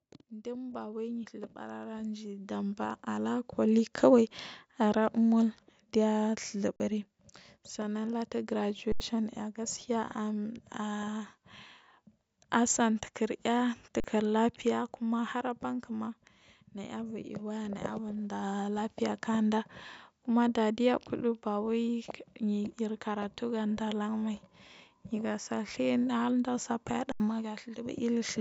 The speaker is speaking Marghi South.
ɗunbawai ɗhuzubu ara jii ɗamba ara culik kawa ara muil gya ɗhuzub uri sannan latur grajiwesion aiy gaskiya asen tukurya tuku lab feya kuma harbankuma na yibur waya nay bur ɗaa labfe kakenɗa kuma ɗa ɗiya kuɗu ba wai yiw yi iaw karatuga ɗa a lan mai yige tsaitya nal ɗasai bayaɗama ga dhuzubu